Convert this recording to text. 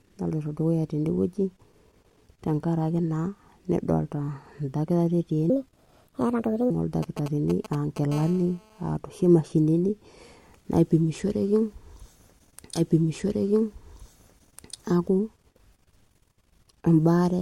naloito dukuya tene wueji tenkaraki naa nedolta endakitari etii ene ,eeta ntokitin oldakitarini aa nkilani, noshi mashinini naipimishoreki.